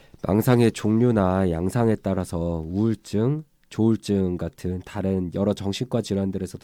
망상의 종류나 양상에 따라서 우울증, 조울증 같은 다른 여러 정신과 질환들에서도